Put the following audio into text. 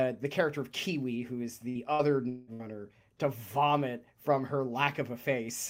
the character of Kiwi, who is the other net runner, to vomit from her lack of a face.